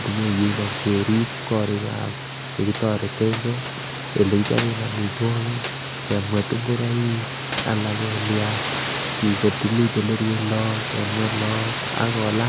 yundon kerib korikab chekitoretengee ole kichoben omitwokik, kemwet ingoroik ala kelyan kotililit olerue lok kemwet lok ak kolach